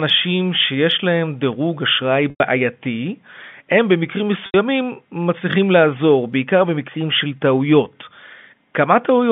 לאנשים שיש להם דירוג אשראי בעייתי. הם במקרים מסוימים מצליחים לעזור, בעיקר במקרים של טעויות. כמה טעויות